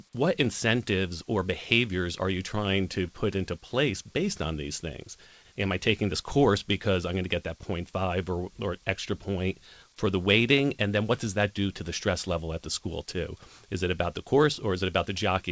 what incentives or behaviors are you trying to put into place based on these things? Am I taking this course because I'm going to get that 0.5 or, or extra point for the waiting? And then what does that do to the stress level at the school, too? Is it about the course or is it about the jockeying